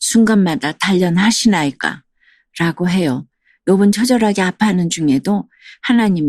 순간마다 단련하시나이까 라고 해요. 요번 처절하게 아파하는 중에도 하나님이